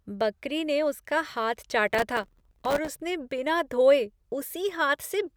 बकरी ने उसका हाथ चाटा था, और उसने बिना धोए उसी हाथ से